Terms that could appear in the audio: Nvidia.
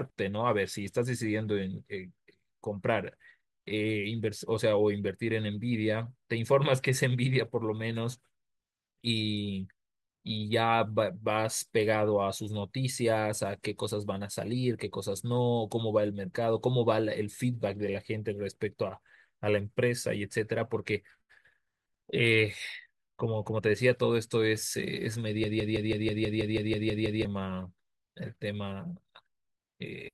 ¿no? A ver, si estás decidiendo en eh, comprar, eh, invers- o sea, o invertir en Nvidia, te informas que es Nvidia por lo menos y, y ya va- vas pegado a sus noticias, a qué cosas van a salir, qué cosas no, cómo va el mercado, cómo va la- el feedback de la gente respecto a, a la empresa y etcétera, porque eh, como, como te decía, todo esto es, eh, es mediático, tema, el tema eh,